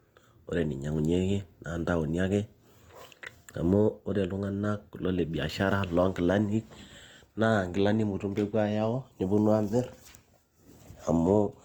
ore eninyiang'unyieki naa intaoni ake amu ore iltung'anak kulo le biashara loo nkilanik naa inkilani emutumba epuo ayau neponu amirr amu